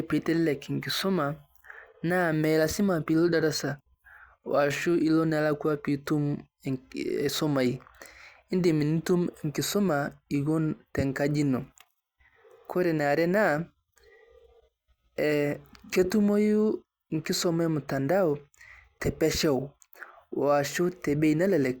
pee eitelelek nkisoma na mee lasima piiloo ldarasa arashu eloo naalakwa piitum asomai. Idim nituum nkisoma ewoon te nkaaji enoo . Kore nee aare naa ketumoyuu nkisoma e mtandao te peeshau oashu te bei nelelek